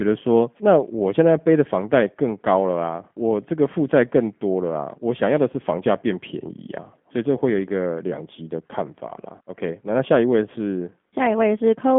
得说，那我现在背的房贷更高了啊，我这个负债更多了啊，我想要的是房价变便宜啊。所以这会有一个两极的看法啦。OK，那下一位是下一位是柯